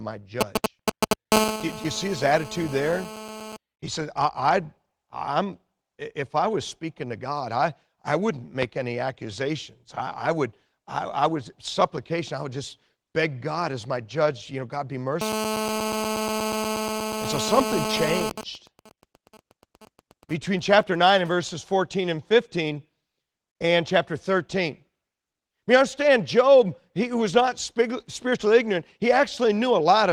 my judge. Do, do you see his attitude there? He says, I, I, am if I was speaking to God, I, I wouldn't make any accusations. I, I would, I, I was supplication. I would just Beg God as my judge, you know, God be merciful to me. And so something changed. Between chapter 9 and verses 14 and 15 and chapter 13. We understand Job, he was not spiritually ignorant. He actually knew a lot